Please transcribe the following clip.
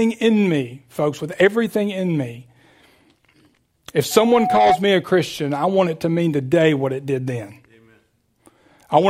in me, folks, with everything in me, if someone calls me a Christian, I want it to mean today what it did then. Amen. I want